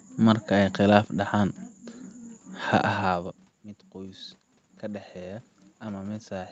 Marka ay khilaaf dhacaan, ha ahaado mid qoyska dhexdiisa ah ama saaxiibada,